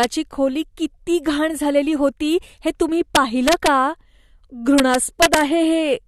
खोली किती घाण झालेली होती हे तुम्ही पाहिलं का? घृणास्पद आहे हे.